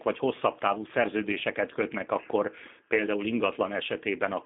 vagy hosszabb távú szerződéseket kötnek, akkor például ingatlan esetében akkor